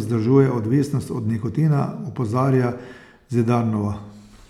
vzdržuje odvisnost od nikotina, opozarja Zidarnova.